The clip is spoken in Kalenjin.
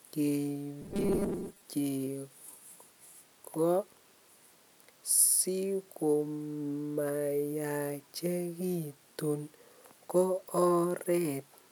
keiben chekoo sikomayachekitun ko oreet